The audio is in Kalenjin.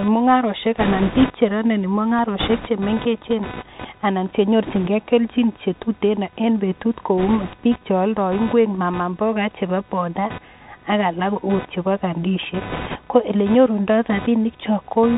mungaroshek ama piik che rononi mung'aroshek chemengechen ana chenyorchingei kelchin chetuten en betut koi piik cheoldoi ng'wek mama mboga ak chebo bodaa ak alak akot chebo kandishek ko lenyorundo ropinik cho kuimuch